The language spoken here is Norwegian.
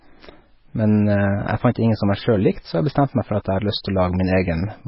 Men jeg fant ingen som jeg sjøl likte, så jeg bestemte meg for at jeg hadde lyst til å lage min egen